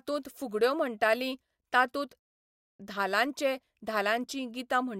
तातूंत फुगड्यो म्हणटालीं तातूंत धालांचे धालांचीं गितां